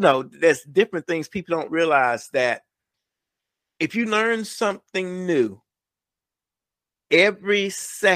no, there's different things people don't realize that if you learn something new every second